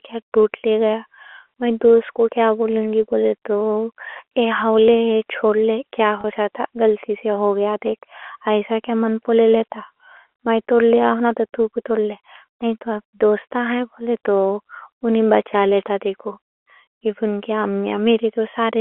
کیا ٹوٹ لے گیا۔ میں دوست کو کیا بولیںگی، بولے تو، ایہ ہولے، ایہ چھوڑ لے، کیا ہو جاتا؟ غلطی سے ہو گیا، دیکھ، ایسا کیا من پلے لیتا۔ میں ٹوڑ لیا آہونا تو تو بھی ٹوڑ لے، نہیں تو اب دوستاں ہیں، بولے تو، انہیں بچا لیتا، دیکھو۔ میرے تو